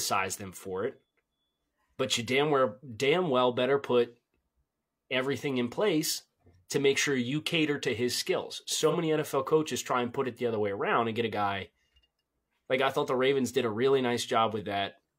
criticize them for it but you damn well damn well better put everything in place to make sure you cater to his skills. So many NFL coaches try and put it the other way around and get a guy like I thought the Ravens did a really nice job with that